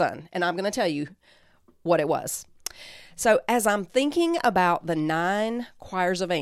son, and I'm going to tell you what it was. So as I'm thinking about the nine choirs of